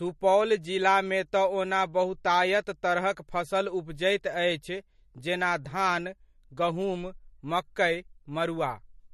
सुपौल जिलामे तऽ ओना बहुतायत तरहक फसल उपजैत अछि जेना धान, गहुँम, मकै, मड़ुआ।